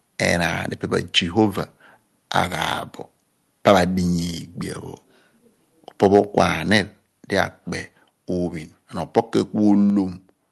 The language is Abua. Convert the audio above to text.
enaan ipe pho azihovah aghaaph bo pa pho adinya igbia pho opopho ku aniv di akpe ophin anel opo ku olhom